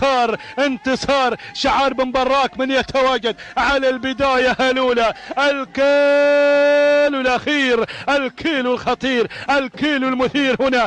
انتصار انتصار شعار بن براك من يتواجد على البداية الاولى الكيلو الاخير الكيلو الخطير الكيلو المثير هنا